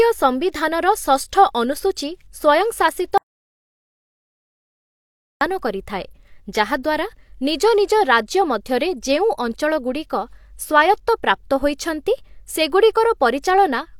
ସମ୍ବିଧାନର ଷଷ୍ଠ ଅନୁସୂଚୀ ସ୍ୱୟଂଶାସିତ ପ୍ରଦାନ କରିଥାଏ, ଯାହାଦ୍ୱାରା ନିଜ ନିଜ ରାଜ୍ୟ ମଧ୍ୟରେ ଯେଉଁ ଅଞ୍ଚଳଗୁଡ଼ିକ ସ୍ୱାୟତ୍ତ ପ୍ରାପ୍ତ ହୋଇଛନ୍ତି, ସେଗୁଡ଼ିକର ପରିଚାଳନା